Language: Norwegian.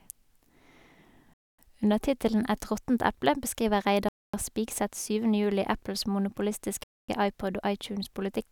Under tittelen "Et råttent eple" beskriver Reidar Spigseth syvende juli Apples monopolistiske iPod- og iTunes-politikk.